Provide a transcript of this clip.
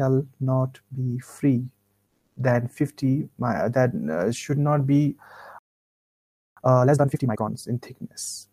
shall not be free than 50 uh, that uh, should not be less than 50 microns in thickness.